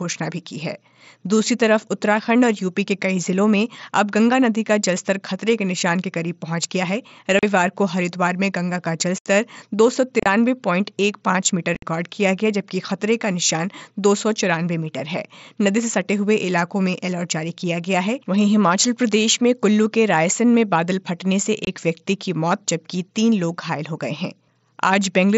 घोषणा भी की है दूसरी तरफ उत्तराखंड और यूपी के कई जिलों में अब गंगा नदी का जलस्तर खतरे के निशान के करीब पहुंच गया है रविवार को हरिद्वार में गंगा का जलस्तर दो मीटर रिकॉर्ड किया गया जबकि खतरे का निशान दो मीटर है नदी से सटे हुए इलाकों में अलर्ट जारी किया गया है वहीं हिमाचल प्रदेश में कुल्लू के रायसन में बादल फटने से एक व्यक्ति की मौत जबकि तीन लोग घायल हो गए हैं आज बेंगलुरु